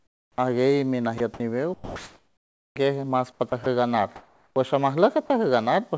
ajguey mi najiet ñiwew ps guej mas pata ju ganar pues amajlac aj gataganar